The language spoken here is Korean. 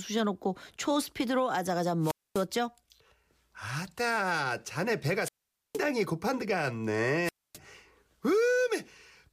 쑤셔놓고 초스피드로 아자가자 먹어치웠죠. 아따, 자네 배가 상당히 고판드가 않네. 음에